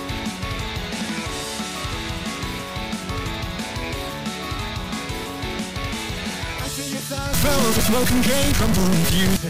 Fellows The smoke and drain Crumple and fuse That